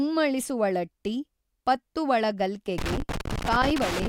ಉಮ್ಮಳಿಸುವಳಟ್ಟಿ ಪತ್ತುವಳಗಲ್ಕೆಗೆ ಕಾಯ್ವಳೆ